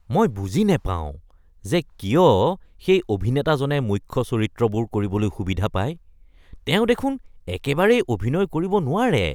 মই বুজি নাপাওঁ যে কিয় সেই অভিনেতাজনে কিয় মুখ্য চৰিত্ৰবোৰ কৰিবলৈ সুবিধা পায়। তেওঁ দেখোন একেবাৰেই অভিনয় কৰিব নোৱাৰে।